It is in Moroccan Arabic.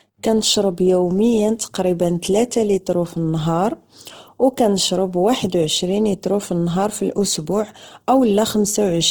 كنشرب يوميا تقريبا تلات لترو بالنهار و كنشرب واحد و عشرين اترو فالنهار فالاسبوع اولا خمسة و